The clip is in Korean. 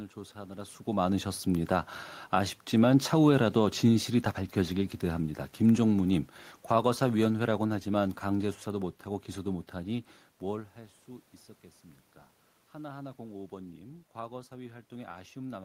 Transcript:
조사하느라 수고 많으셨습니다. 아쉽지만 차후에라도 진실이 다 밝혀지길 기대합니다. 김종무님 과거사위원회라고는 하지만 강제 수사도 못하고 기소도 못하니 뭘 할 수 있었겠습니까? 하나하나 05번님 과거사위 활동에 아쉬움 남았다면